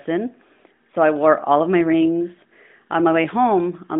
listen. So I wore all of my rings. On my way home, on